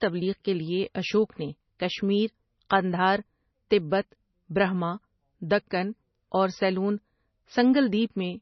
تبلیغ کے لیے اشوک نے کشمیر، قندھار، تبت، برہما، دکن اور سیلون سنگلدیپ میں